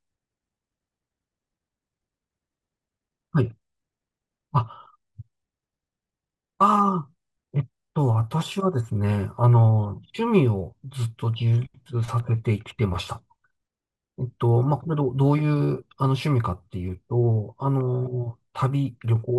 はい。あ、ああ、えっと、私はですね、あの、趣味をずっと充実させてきてました。えっと、まあ、これどう、どういう、あの、趣味かっていうと、あの、旅、旅行